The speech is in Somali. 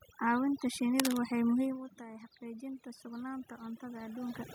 Caawinta shinnidu waxay muhiim u tahay xaqiijinta sugnaanta cuntada adduunka.